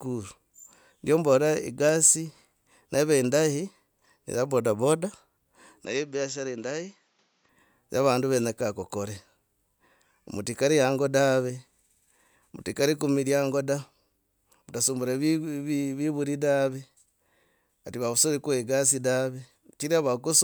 maskuru, ndio bora egasi neve indahi za bodaboda ne ibiashara indahi ya vandu venyeka kukore mutigare hango dave, mutigare kumiliango da, mutasumbura vivu, vivuli dave, ati vakusiriko egasi dave chigiraa